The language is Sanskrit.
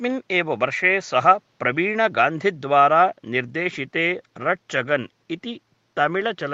एव वर्षे सः प्रवीणगान्धिद्वारा निर्देशिते रट्चगन् इति तमिळचलच्चित्रे